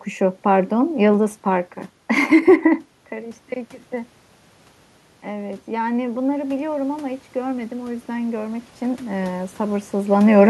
Yokuşu, pardon. Yıldız Parkı. Karıştı ikisi. Evet, yani bunları biliyorum ama hiç görmedim. O yüzden görmek için e, sabırsızlanıyorum.